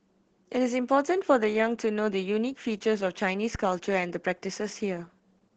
is important for the young to know the unique features of Chinese culture and the practices here